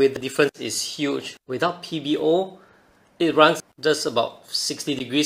with difference is huge. Without PBO, it runs just about 60 degrees